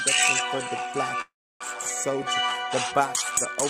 weapon for the blocks, the soldier, the box, the